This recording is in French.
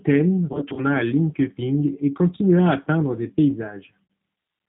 Krouthén retourna à Linköping et continua à peindre des paysages.